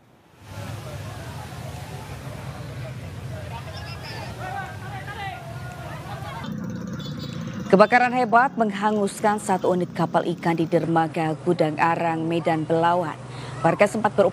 Kebakaran hebat menghanguskan satu unit kapal ikan di dermaga Gudang Arang, Medan Belawan. Warga sempat